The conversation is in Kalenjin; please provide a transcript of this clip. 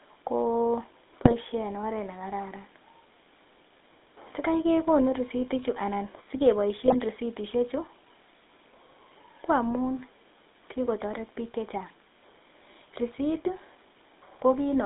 ko boisie en oret ne kararan. Sikai kegonu anan sikeboisien ristisheju ko amun kigotoret biik che chang. Risit ko kiit